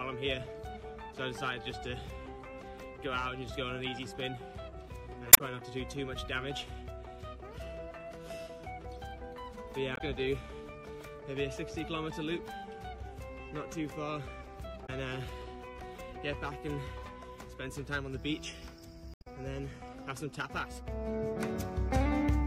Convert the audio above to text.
while I'm here. So I decided just to go out and just go on an easy spin and try not to do too much damage. But yeah, gonna do maybe a 60 kilometer loop, not too far. then, uh, get back and spend some time on the beach, and then have some tapas.